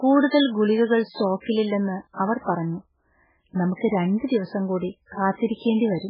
കൂടുതൽ ഗുളികകൾ സ്റ്റോക്കിലില്ലെന്ന് അവർ പറഞ്ഞു. നമ്മക്ക് രണ്ട് ദിവസം കൂടി കാത്തിരിക്കേണ്ടി വരും